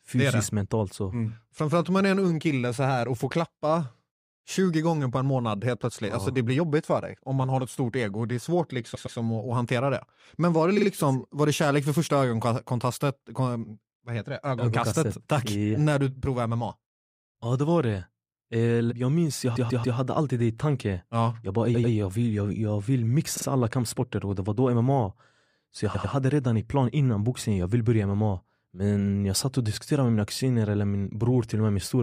Fysiskt, det är det. mentalt så. Mm. Framförallt om man är en ung kille så här och får klappa 20 gånger på en månad helt plötsligt. Alltså, ja. Alltså det blir jobbigt för dig om man har ett stort ego. Det är svårt liksom att, att hantera det. Men var det liksom, var det kärlek för första ögonkontastet, vad heter det? Ögonkastet, ögonkastet. tack, yeah. när du provade MMA? Ja det var det. Jag minns, jag hade alltid det i tanke. Ja. Jag bara, jag vill, jag, jag vill mixa alla kampsporter och det var då MMA så jag hade redan i plan innan boxningen, jag vill börja MMA. Men jag satt och diskuterade med mina kusiner, eller min bror till och med, min